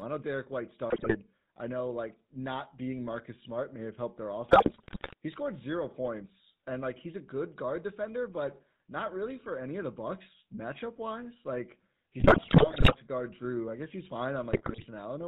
I know Derek White started. I know, like, not being Marcus Smart may have helped their offense. He scored zero points, and, like, he's a good guard defender, but not really for any of the Bucks matchup wise. Like, he's not strong enough to guard Jrue. I guess he's fine on, like, Grayson Allen or